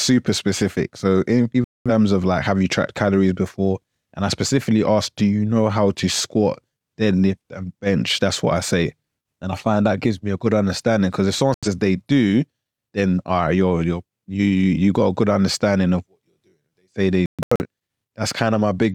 super specific. So in, even terms of like, have you tracked calories before? And I specifically asked, do you know how to squat, deadlift, and bench? That's what I say. And I find that gives me a good understanding because if someone says they do, then all right, you're, you're, you, you got a good understanding of what you're doing. they say they don't, that's kind of my big